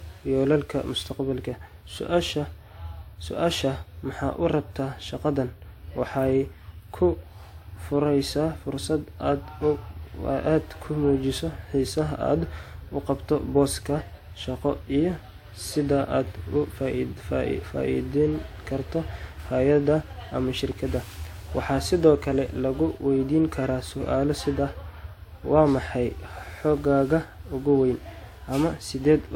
yoolalkaaga mustaqbal. Su’aasha “Maxaad u rabtaa shaqadan?” waxay kuu fureysaa fursad aad ku muujiso xiisaha aad u qabto booska shaqo iyo sida aad uga faa’iideyn karto hay’adda ama shirkadda. Waxaa sidoo kale lagu weydiin karaa su’aalo sida “Waa maxay xooggaaga ugu weyn?” ama “Sideed